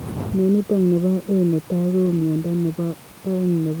Mionitok nepo A netai kou miondoo nepo oneg nepo